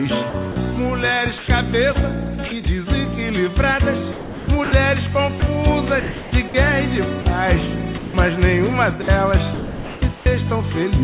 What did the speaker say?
cabeça e desequilibradas, mulheres confusas de guerra e de paz, mas nenhuma delas me fez tão feliz